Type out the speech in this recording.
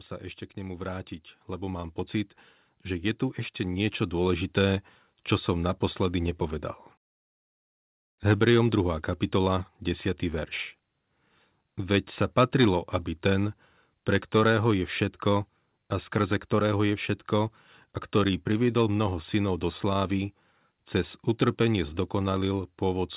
sa ešte k nemu vrátiť, lebo mám pocit, že je tu ešte niečo dôležité, čo som naposledy nepovedal. Hebrejom 2. kapitola, 10. verš. Veď sa patrilo, aby ten, pre ktorého je všetko a skrze ktorého je všetko, a ktorý priviedol mnoho synov do slávy, cez utrpenie zdokonalil pôvodcu